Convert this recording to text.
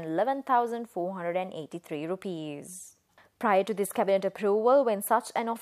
111,483 rupees. Prior to this cabinet approval, when such an